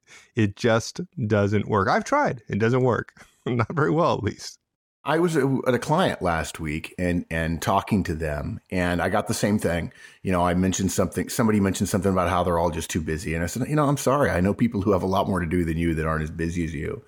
it just doesn't work. I've tried; it doesn't work, not very well, at least. I was uh, at a client last week and and talking to them, and I got the same thing. You know, I mentioned something. Somebody mentioned something about how they're all just too busy, and I said, you know, I'm sorry. I know people who have a lot more to do than you that aren't as busy as you.